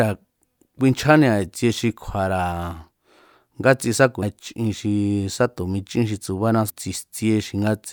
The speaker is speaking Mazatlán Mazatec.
kuinchjánia i̱tsie xi kju̱a̱ra̱ ngátsi sá chin xi sá tu̱ mi chín xi tsubana chijtsíé xi ngátsi